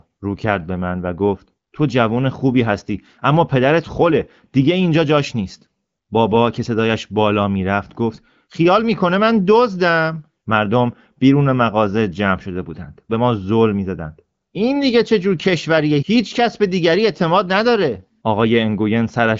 رو کرد به من و گفت تو جوان خوبی هستی اما پدرت خله دیگه اینجا جاش نیست بابا که صدایش بالا میرفت گفت خیال میکنه من دزدم مردم بیرون مغازه جمع شده بودند به ما ظلم میزدند این دیگه چه جور کشوریه هیچ کس به دیگری اعتماد نداره آقای انگوین سرش